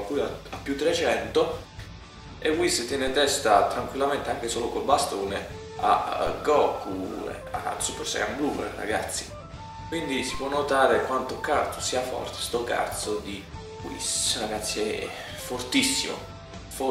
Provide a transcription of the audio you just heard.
a più 300 e Whis tiene testa tranquillamente anche solo col bastone a Goku, a Super Saiyan Blue ragazzi quindi si può notare quanto cazzo sia forte sto cazzo di Whis, ragazzi è fortissimo,